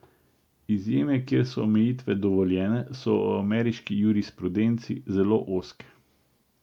Izjeme, kjer so omejitve dovoljene, so v ameriški jurisprudenci zelo ozke.